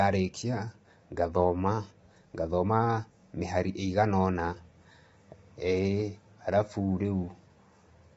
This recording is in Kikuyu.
ndarĩkia ngathoma, ngathoma mĩhari ĩigana ũna, ĩĩ, halafu rĩu